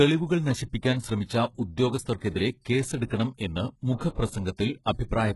തെളിവുകൾ നശിപ്പിക്കാൻ ശ്രമിച്ച ഉദ്യോഗസ്ഥർക്കെതിരെ കേസെടുക്കണം എന്ന് മുഖപ്രസംഗത്തിൽ അഭിപ്രായപ്പെട്ടു